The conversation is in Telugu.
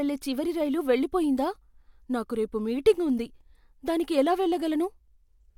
వెళ్లే చివరి రైలు వెళ్లిపోయిందా? నాకు రేపు మీటింగ్ ఉంది, దానికి ఎలా వెళ్ళగలను?